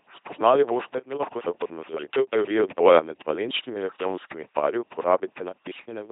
Spoznali boste, da lahko za ponazoritev teorije odboja med valenčnimi elektronskimi pari uporabite napihnjene